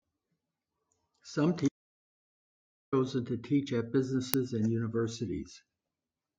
Some chosen to teach at businesses and universities.